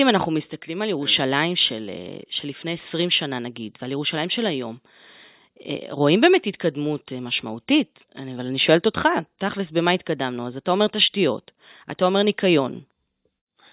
אם אנחנו מסתכלים על כן. ירושלים של, אה, של לפני 20 שנה, נגיד, ועל ירושלים של היום, אה, רואים באמת התקדמות אה, משמעותית, אבל אני שואלת אותך, תכלס, במה התקדמנו? אז אתה אומר תשתיות, אתה אומר ניקיון,